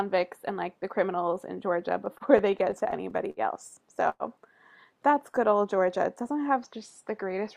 convicts and like the criminals in Georgia before they get to anybody else. So that's good old Georgia. It doesn't have just the greatest